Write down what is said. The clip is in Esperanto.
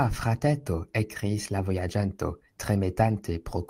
frateto, ekkriis la vojaĝanto, tremetante pro